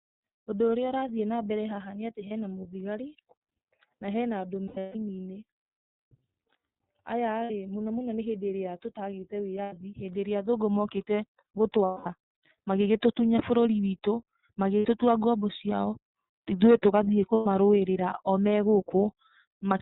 Ũndũ ũrĩa ũrathiĩ na mbere haha nĩ atĩ hena mũthigari na hena andũ me raini-inĩ. Aya rĩ, mũno mũno nĩ hĩndĩ ĩrĩa tũtagĩte wĩyathi hĩndĩ ĩrĩa athũngũ mokĩte gũtwatha, magĩgĩtũtunya bũrũri witũ, magĩtũtua ngombo ciao, ithuĩ tũgathiĩ kũmarũĩra o me gũkũ,